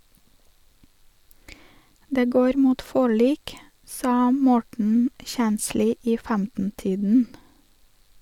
- Det går mot forlik, sa Morten Kjensli i 15-tiden.